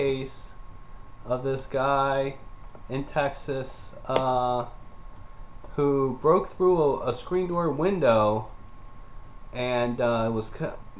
case of this guy in Texas. Uh, who broke through a, a screen door window and uh, was cut,